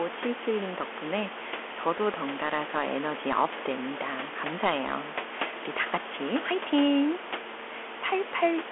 5577님 덕분에 저도 덩달아서 에너지 업 됩니다. 감사해요. 우리 다 같이 화이팅!